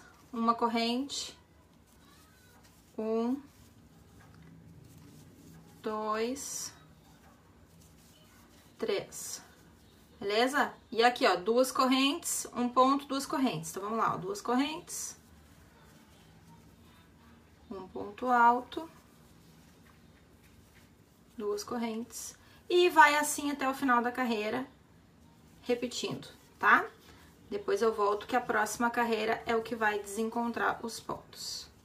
uma corrente, um, dois, três. Beleza? E aqui, ó, duas correntes, um ponto, duas correntes. Então, vamos lá, ó, duas correntes. Um ponto alto. Duas correntes. E vai assim até o final da carreira, repetindo, tá? Depois eu volto que a próxima carreira é o que vai desencontrar os pontos.